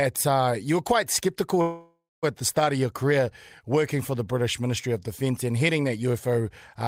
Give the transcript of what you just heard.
that uh, you were quite skeptical at the start of your career working for the British Ministry of Defence and heading that UFO uh,